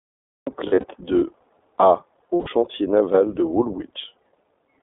révision complète de à aux chantiers navals de Woolwich.